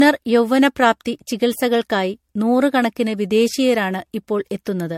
പുനർയൗവ്വനപ്രാപ്തി ചികിത്സകൾക്കായി നൂറ്കണക്കിന് വിദേശീയരാണ് ഇപ്പോൾ എത്തുന്നത്